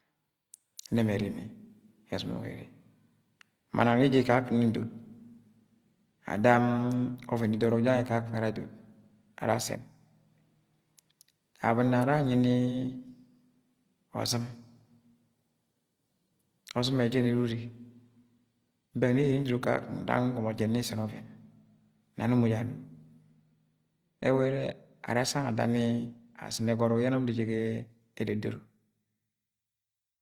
. ne ẹmẹ ẹrimi yẹ ubere, ma nang nẹ nre jẹ kakung nri ndod ada ọvẹn edoro ọrọk jange kakung ara adod ara asẹnd abọni ara anyi ni ọzṫm, ozṫm ẹ jẹn erure bẹng nẹ nre nni ndofo kakung nra nri ngọmọ jẹu nsẹn ọvẹn nẹ ana mọ jẹ ano ẹwẹ ẹrẹ ara asang ada ni azṫne ga ọrọk ye nam nre jẹ ga edoro